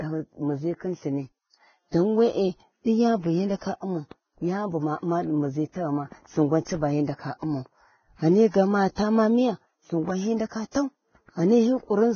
dahi ma dahi muzi khin lthini dan we din yani buhi ndaka umau ma uma di muzi taghuma lthingwa caba hi ndaka umau ghani ga ma taa miya lthin gwa hi ndaka tau ghani hi kurin